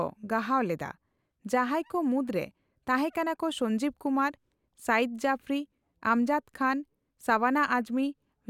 ᱜᱟᱦᱟᱣ ᱞᱮᱫᱟ, ᱡᱟᱸᱦᱟᱭ ᱠᱚ ᱢᱩᱫᱨᱮ ᱛᱟᱸᱦᱮ ᱠᱟᱱᱟ ᱠᱚ ᱥᱚᱧᱡᱤᱵ ᱠᱩᱢᱟᱨ, ᱥᱟᱭᱤᱫ ᱡᱟᱯᱷᱨᱤ, ᱟᱢᱡᱟᱫ ᱠᱷᱟᱱ, ᱥᱟᱵᱟᱱᱟ ᱟᱡᱢᱤ,